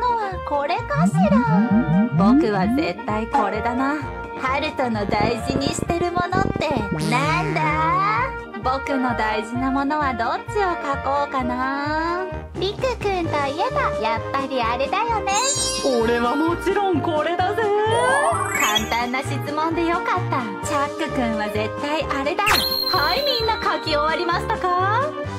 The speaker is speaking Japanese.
のはこれかしら僕は絶対これだなハルトの大事にしてるものってなんだくの大事なものはどっちを書こうかなりくくんといえばやっぱりあれだよね俺はもちろんこれだぜ簡単な質問でよかったチャックくんは絶対あれだはいみんな書き終わりましたか